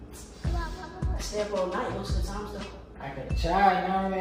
I stay up all night most of the time, though. I could try, you know what I mean?